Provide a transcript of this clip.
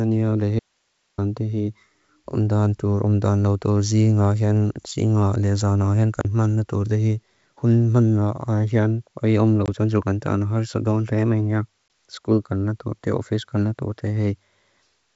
le hei umdaan tehi, umdaan tur, umdaan lautur, ziin axiaan, ziin la lezaan axiaan, kan mannatur tehi, hun man a axiaan, ae aumlau tsoan tso kan taan harsa doon lea meina, school kan natur te, office kan natur te, hei